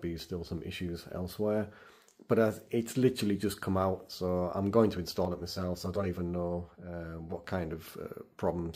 be still some issues elsewhere but as uh, it's literally just come out, so I'm going to install it myself. So I don't even know uh, what kind of uh, problems